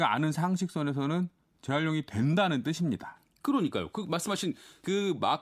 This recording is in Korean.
아는 상식선에서는 재활용이 된다는 뜻입니다. 그러니까요. 그 말씀하신 그